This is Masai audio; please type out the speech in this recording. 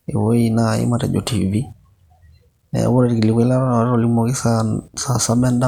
ewei nai matejo TV. Neeku ore olkilikwai latoning'o nanu otolimuoki saa saba